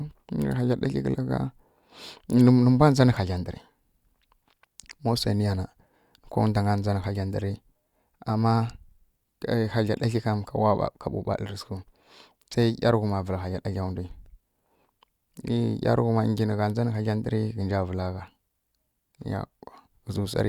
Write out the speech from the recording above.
mi wa hagla ɗagli kǝla gha ma wsa wniyana kowane ndwi wanji dzanǝ hagla ndǝri ama hagla ɗagli kam kaɓo ɓa dlǝrǝ sǝghǝu seˈyarughuma vǝlǝ hagla ɗagli e wa ˈyarughuma ngyi nǝgha ndzanǝ hagla ɗagli se nǝja vǝla gha ghǝzǝ wsa